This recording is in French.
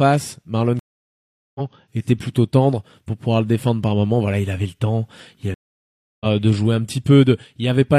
face, Marlon était plutôt tendre pour pouvoir le défendre par moment. Voilà, il avait le temps, il avait faire, de jouer un petit peu. De, il n'y avait pas